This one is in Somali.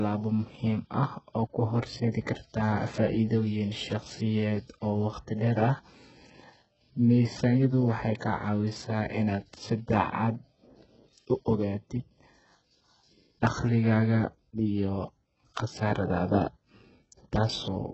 tallaabo muhiim ah oo kuu horseedi karta faa’iidooyin shaqsiyeed oo waqti dheer ah. Miisaaniyaddu waxay kaa caawisaa inaad si cad u ogaatid dakhligaaga iyo kharashaadkaaga, taasoo